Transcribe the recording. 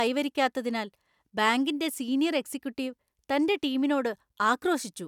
കൈവരിക്കാത്തതിനാൽ ബാങ്കിന്‍റെ senior‍ executive തന്‍റെ ടീമിനോട് ആക്രോശിച്ചു .